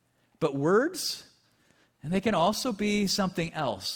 But words, and they can also be something else.